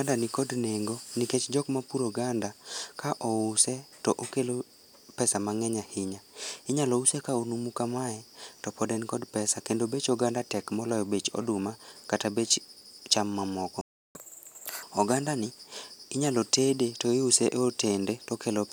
oganda nikod nengo nikech jokma puro oganda ka ouse to okelo pesa mang'eny ahinya. Inyalo use ka onumu kamae kendo pod en kod pesa, kendo bech oganda tek moloyo bech oduma kata bech cham mamoko. Oganda ni inyalo tede to iuse e otende to okelo